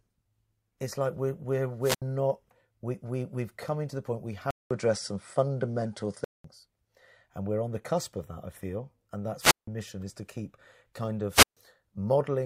it's like we're we're we're not we, we we've come into the point we have to address some fundamental things, and we're on the cusp of that. I feel, and that's mission is to keep kind of modeling